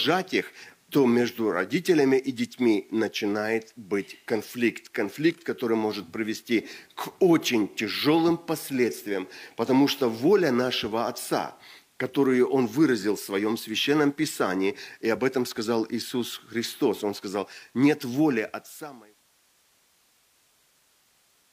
уважать их, то между родителями и детьми начинает быть конфликт. Конфликт, который может привести к очень тяжелым последствиям, потому что воля нашего Отца, которую Он выразил в Своем Священном Писании, и об этом сказал Иисус Христос. Он сказал, нет воли Отца Моего Небесного, чтобы погиб один из